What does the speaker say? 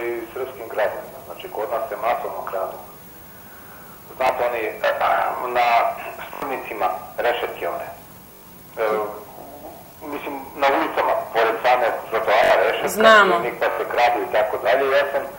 i srpskim gradovima. Znači, kod nas se masovno kradu. Znate, oni na slivnicima rešetke one. E, mislim, na ulicama, pored same zatvara rešetka, Znamo. slivnik pa se kradu i tako dalje. Ja sam